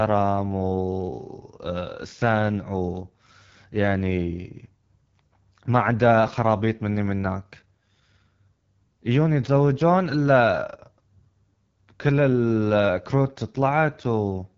محترم وسان و يعني ما عنده خرابيط مني منك يجون يتزوجون الا كل الكروت طلعت و